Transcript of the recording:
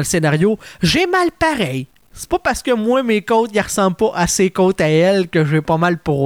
le scénario, j'ai mal pareil. C'est pas parce que moi, mes côtes, ils ressemblent pas à ses côtes à elle que j'ai pas mal pour